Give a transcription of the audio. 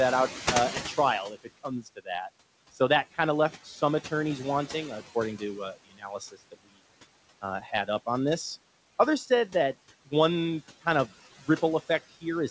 that out uh, at trial if it comes to that. So that kind of left some attorneys wanting, according to uh, the analysis that we uh, had up on this. Others said that one kind of ripple effect here is